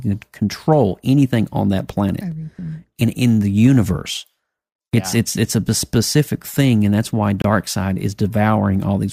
can control anything on that planet Everything. and in the universe. It's yeah. it's it's a specific thing, and that's why Side is devouring all these